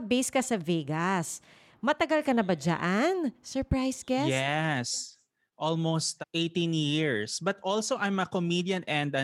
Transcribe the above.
nakabase ka sa Vegas. Matagal ka na ba dyan? Surprise guest? Yes. Almost 18 years. But also, I'm a comedian and an